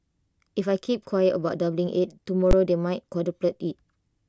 if I keep quiet about doubling IT tomorrow they might quadruple IT